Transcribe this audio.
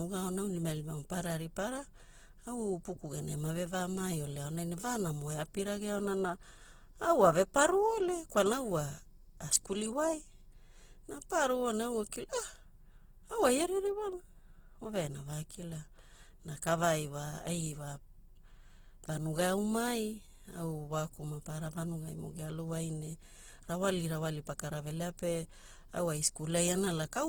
aonai aunilimalima maparara ripara. Au upuku genai ema vevamaaiole aonai ne vanamo eapirageao na na au ave paruole kwalana au wa askuliwai. Na aparuo ne au akilao, a au ai aririwana, waveaina avakilaao. Na kavai wa ai wa vanuga aumai, au waauku maparara vanugai gealuwai ne rawali rawali pakara velea pe au high school ai ana laka au